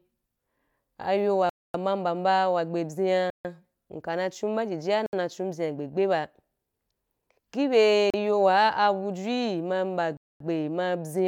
ayo wa ma mban nbɛn wa gbe byin, nka nan chon ba ijiji nna chon byin wa gbe gbe ba. Ki be ayo wa abujun ma mba gbe ma byen